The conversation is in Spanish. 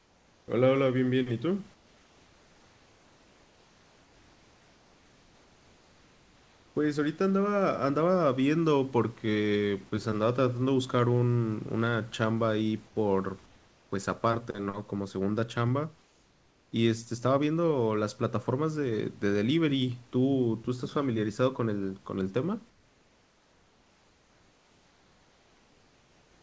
Hola, hola, bien, bien. ¿Y tú? Pues ahorita andaba, andaba viendo porque pues andaba tratando de buscar un, una chamba ahí por, pues aparte, ¿no? Como segunda chamba. Y este, estaba viendo las plataformas de, de delivery. ¿Tú, tú estás familiarizado con el, con el tema?